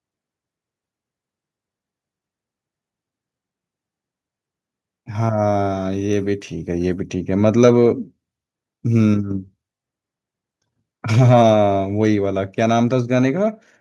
हाँ ये भी ठीक है ये भी ठीक है मतलब हम्म हाँ वही वाला क्या नाम था उस गाने का